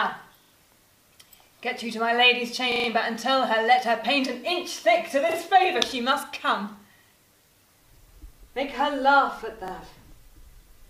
now. Get you to my lady's chamber and tell her let her paint an inch thick to this favour she must come. Make her laugh at that.